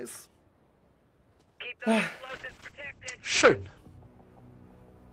nice. Ah. Schön.